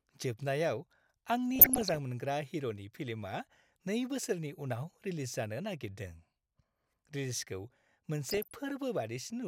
जोबनायाव, आंनि मोजांमोनग्रा हिर'नि फिल्मआ 2 बोसोरनि उनाव रिलिज जानो नागेरदों, रिलिजखौ मोनसे फोरबो बायदिसो